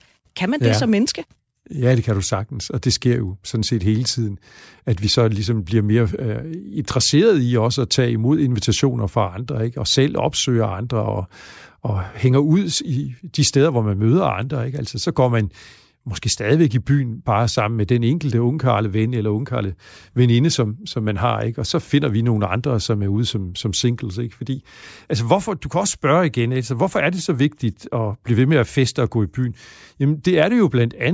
Kan man det ja. som menneske? Ja, det kan du sagtens, og det sker jo sådan set hele tiden, at vi så ligesom bliver mere øh, interesseret i også at tage imod invitationer fra andre, ikke? og selv opsøger andre og, og hænger ud i de steder, hvor man møder andre. Ikke? Altså, så går man måske stadigvæk i byen, bare sammen med den enkelte ungkarle ven eller ungkarle veninde, som, som man har, ikke? Og så finder vi nogle andre, som er ude som, som singles, ikke? Fordi, altså hvorfor, du kan også spørge igen, altså hvorfor er det så vigtigt at blive ved med at feste og gå i byen? Jamen det er det jo blandt andet,